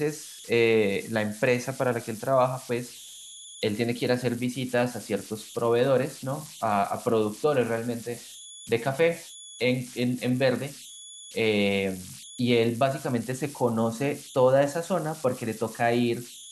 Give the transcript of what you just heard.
eh, la empresa para la que él trabaja, pues él tiene que ir a hacer visitas a ciertos proveedores, ¿no? A, a productores realmente de café en, en, en verde. Eh, y él básicamente se conoce toda esa zona porque le toca ir,